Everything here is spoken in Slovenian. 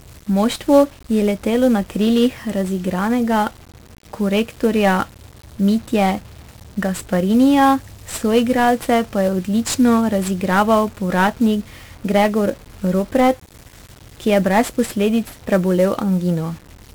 Moštvo je letelo na krilih razigranega korektorja Mitje Gasparinija, soigralce pa je odlično razigraval povratnik Gregor Ropret, ki je brez posledic prebolel angino.